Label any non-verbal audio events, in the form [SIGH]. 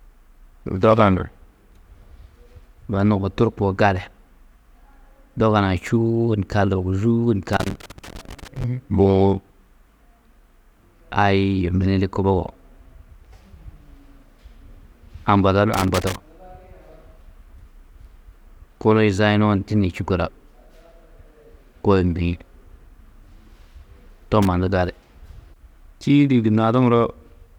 doga-ã mannu hutur koo gali, doga nua čûu ni kal ôguzuu ni kal, [NOISE] buwo ai yunu lili kubogo, ambado ni ambado, kunu yizayunoo ni tînne čû kora koi mûi, to mannu gali, čîidi gunna du muro